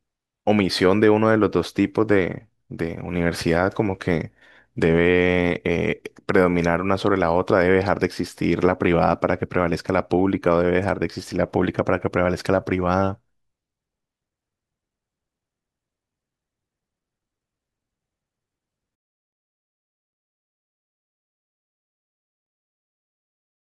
omisión de uno de los dos tipos de, de universidad, como que debe eh, predominar una sobre la otra, debe dejar de existir la privada para que prevalezca la pública o debe dejar de existir la pública para que prevalezca la privada.